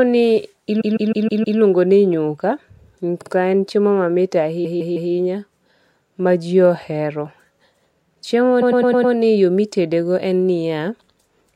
ni iluongo ni nyuka. Nyuka en chiemo mamit ahinya ma ji ohero. Chiemo ni yo mitedego en niya,